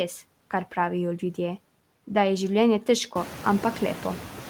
res, kar pravijo ljudje, da je življenje težko, ampak lepo.